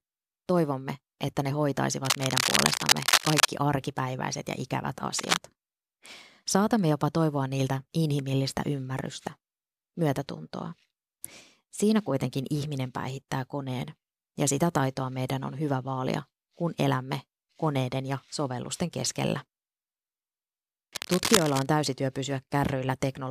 Toivomme, että ne hoitaisivat meidän puolestamme kaikki arkipäiväiset ja ikävät asiat. Saatamme jopa toivoa niiltä inhimillistä ymmärrystä, myötätuntoa. Siinä kuitenkin ihminen päihittää koneen, ja sitä taitoa meidän on hyvä vaalia, kun elämme koneiden ja sovellusten keskellä. Tutkijoilla on työ pysyä kärryillä